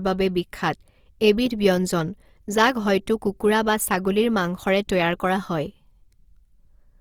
বাবে বিখ্যাত, এবিধ ব্যঞ্জন, যাক হয়তো কুকুৰা বা ছাগলীৰ মাংসৰে তৈয়াৰ কৰা হয়।